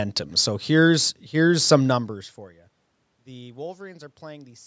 So here's here's some numbers for you. The Wolverines are playing the